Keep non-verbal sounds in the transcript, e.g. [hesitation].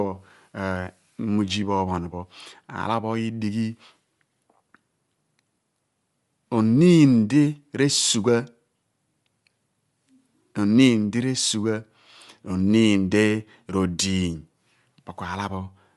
bo [hesitation] muzi pho ophon pho aala pho idighi oniin di r'esiugha oniin di r'odiiny ku aala pho